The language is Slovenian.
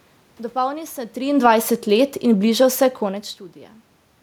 Dopolnil sem triindvajset let in bližal se je konec študija.